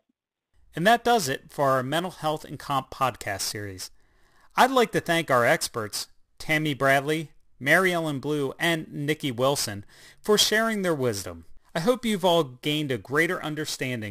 And that does it for our mental health and comp podcast series. I'd like to thank our experts, Tammy Bradley, Mary Ellen Blue, and Nikki Wilson for sharing their wisdom. I hope you've all gained a greater understanding